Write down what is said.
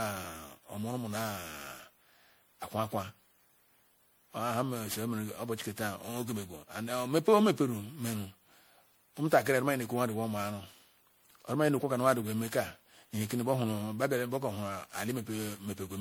nbina akwa-kwa ohamene obechi kah tah and omepe omperu omuntakiri nahe-ekwe omu-aru because wah biaru hu ali meh pere- emepe